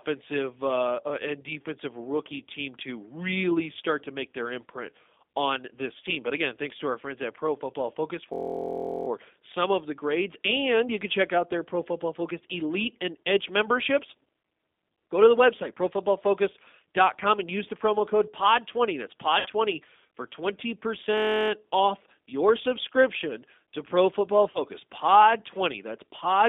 offensive uh, uh, and defensive rookie team to really start to make their imprint on this team. But again, thanks to our friends at Pro Football Focus for some of the grades. And you can check out their Pro Football Focus Elite and Edge memberships. Go to the website, profootballfocus.com, and use the promo code POD20. That's POD20 for 20% off your subscription to Pro Football Focus. Pod 20. That's Pod